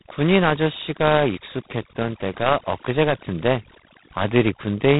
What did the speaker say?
군인 아저씨가 익숙했던 때가 엊그제 같은데, 아들이 군대에